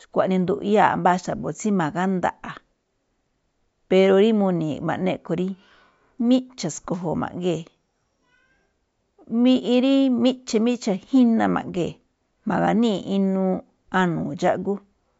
xkuaꞌnii nduꞌyáa̱ mbáa xa̱bo̱ tsí ma̱gánda̱ꞌa̱. Pero rí muni̱i̱ ma̱ꞌne a̱ꞌkhue̱n rí miꞌcha̱ sko̱jo̱o̱ ma̱ꞌgee̱, mbiꞌi rí miꞌcha̱, miꞌcha̱ jina ma̱ꞌgee̱, ma̱ga̱níi̱ inuu anu̱u̱ dxáꞌgú,